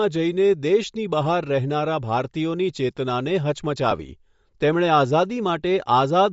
જઈને દેશની બહાર રહેનારા ભારતીયોની ચેતનાને હચમચાવી, તેમણે આઝાદી માટે આઝાદ